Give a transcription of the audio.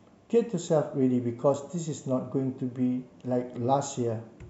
get yourself ready because this is not going to be like last year